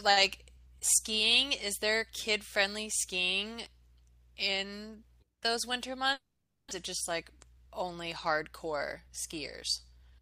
like, skiing, is there kid-friendly skiing in those winter months, it just like only hardcore skiers?